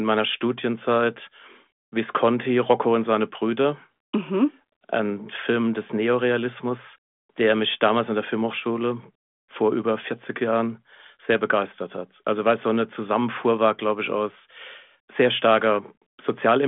meiner Studienzeit Visconti, Rocco und seine Brüder. Mhm. Ein Film des Neorealismus, der mich damals in der Filmhochschule vor über 40 Jahren sehr begeistert hat. Also weil es so eine Zusammenfuhr war, glaube ich, aus sehr starker